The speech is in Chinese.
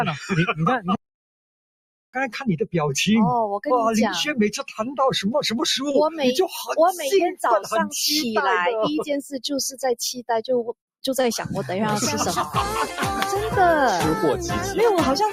呢？你你看，你。刚才看你的表情。哦，我跟你讲，林雪每次谈到什么什么食物，你就很天早上起来第一件事就是在期待，就就在想，我等一下要吃什么？真的，吃货极其没有，好像